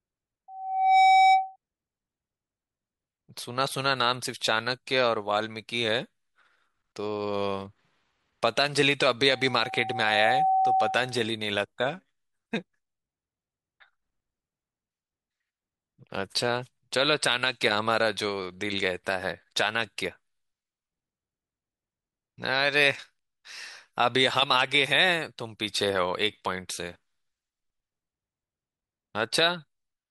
सुना सुना नाम सिर्फ चाणक्य और वाल्मीकि है तो पतंजलि तो अभी अभी मार्केट में आया है तो पतंजलि नहीं लगता अच्छा चलो चाणक्य हमारा जो दिल कहता है चाणक्य अरे अभी हम आगे हैं तुम पीछे हो एक पॉइंट से अच्छा